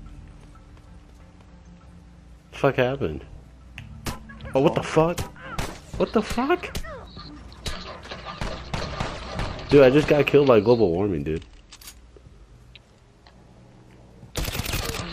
The fuck happened? Oh, what the fuck? What the fuck? Dude, I just got killed by global warming, dude.